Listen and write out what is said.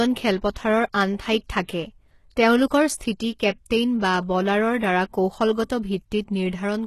খেলপথাৰৰ আন ঠাইত থাকে, তেওঁলোকৰ স্থিতি কেপ্টেইন বা ব'লাৰৰ দ্বাৰা কৌশলগত ভিত্তিত নিৰ্ধাৰণ